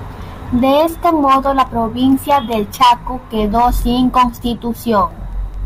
De este modo la provincia del Chaco quedó sin constitución.